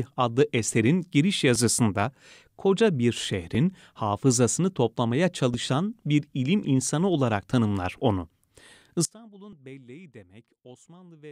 adlı eserin giriş yazısında koca bir şehrin hafızasını toplamaya çalışan bir ilim insanı olarak tanımlar onu. İstanbul'un belleği demek Osmanlı ve